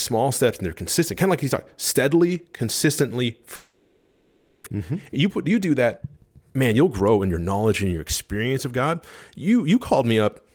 small steps, and they're consistent. Kind of like he's talking steadily, consistently, Mm-hmm. You put you do that, man. You'll grow in your knowledge and your experience of God. You you called me up